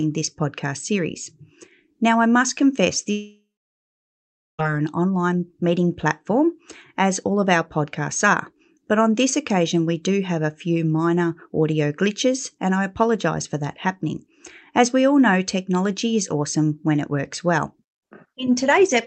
this podcast series. Now, I must confess, this via an online meeting platform, as all of our podcasts are. But on this occasion, we do have a few minor audio glitches, and I apologise for that happening. As we all know, technology is awesome when it works well. In today's